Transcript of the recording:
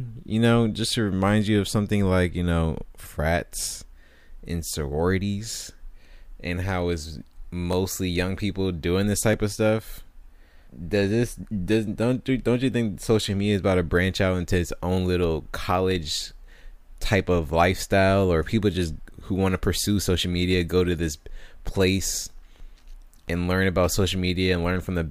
You know, just to remind you of something like you know frats and sororities, and how is mostly young people doing this type of stuff does this does don't you don't you think social media is about to branch out into its own little college type of lifestyle or people just who want to pursue social media go to this place and learn about social media and learn from the